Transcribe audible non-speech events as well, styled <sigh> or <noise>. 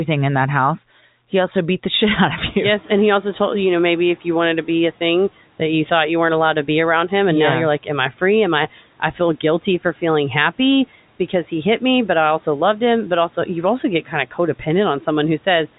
everything in that house. He also beat the <laughs> shit out of you. Yes, and he also told you know maybe if you wanted to be a thing that you thought you weren't allowed to be around him, and now you're like, am I free? Am I? I feel guilty for feeling happy because he hit me, but I also loved him. But also, you also get kind of codependent on someone who says.